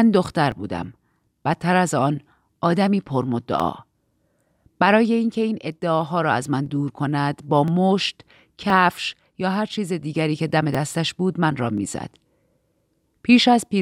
دختر بودم. بدتر از آن آدمی پرمدعا. برای اینکه این ادعاها را از من دور کند با مشت، کفش، یا هر چیز دیگری که دم دستش بود من را میزد. پیش از